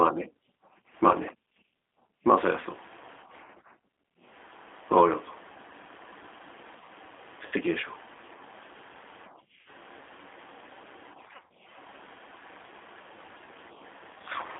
まあねまあねまあそりゃそうまあ俺は素敵でしょそう